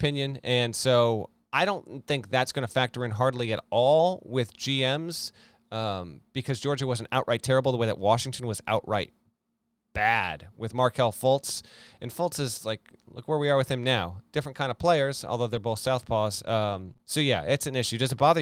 opinion. And so I don't think that's going to factor in hardly at all with GMs um, because Georgia wasn't outright terrible the way that Washington was outright bad with Markelle Fultz. And Fultz is like, look where we are with him now. Different kind of players, although they're both Southpaws. Um, so, yeah, it's an issue. Does it bother